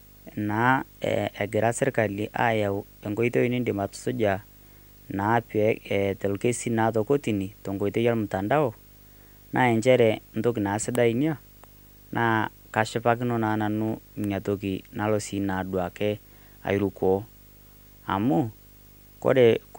naa egira sirkali ayawu enkoitoi nidim atusuja naa pee etum atusuja naa torkesi tenkoitoi ormutandao naa njere entoki sidai naa kashipakino ena toki amu